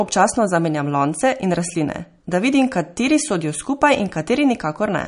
občasno zamenjam lonce in rastline, da vidim, kateri sodijo skupaj in kateri nikakor ne.